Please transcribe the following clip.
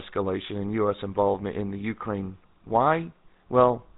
escalation in U.S. involvement in the Ukraine. Why? Well,